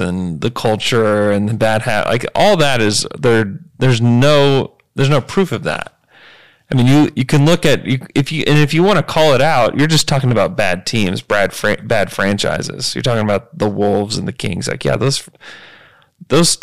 and the culture and the bad habit, like all that is there. There's no there's no proof of that. I mean, you you can look at you, if you and if you want to call it out, you're just talking about bad teams, bad bad franchises. You're talking about the Wolves and the Kings. Like, yeah, those those